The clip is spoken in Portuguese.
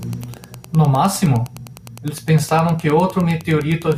No máximo?, eles pensaram que outro meteorito